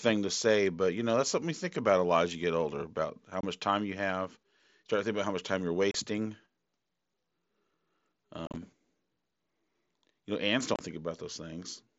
thing to say, but you know, that's something you think about a lot as you get older about how much time you have. Start to think about how much time you're wasting. You know, ants don't think about those things.